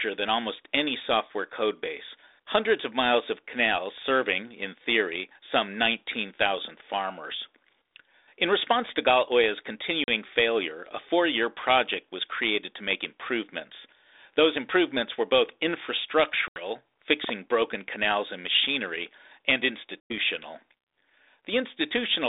than almost any software codebase. Hundreds of miles of canals serving, in theory, some 19,000 farmers. In response to Gal Oya's continuing failure, a four year project was created to make improvements. Those improvements were both infrastructural, fixing broken canals and machinery, and institutional. The institutional